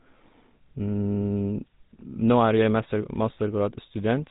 Nå er jeg mester mastergradstudent.